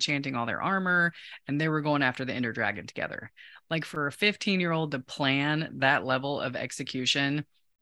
chanting all their armor, and they were going after the Ender Dragon together. Like for a 15 year old to plan that level of execution,